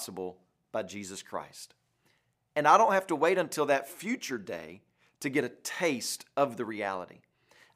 possible by Jesus Christ. And I don't have to wait until that future day to get a taste of the reality.